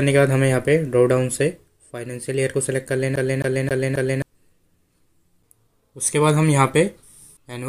करने के बाद हमें यहाँ पे ड्रॉ डाउन से फाइनेंशियल ईयर को सेलेक्ट कर लेना उसके बाद हम यहाँ पे एनुअल